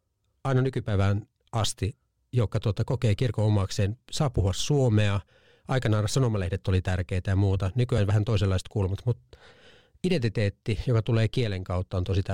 aina nykypäivään asti, jotka tuota, kokee kirkon omakseen, saa puhua suomea. Aikanaan sanomalehdet oli tärkeitä ja muuta. Nykyään vähän toisenlaiset kulmat, mutta identiteetti, joka tulee kielen kautta, on tosi